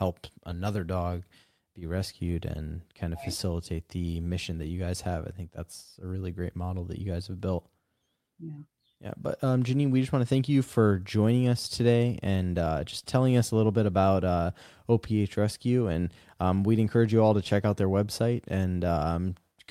help another dog be rescued and kind of facilitate the mission that you guys have. I think that's a really great model that you guys have built. Yeah. Yeah, but um, Janine, we just want to thank you for joining us today and uh, just telling us a little bit about uh, OPH Rescue. And um, we'd encourage you all to check out their website and um,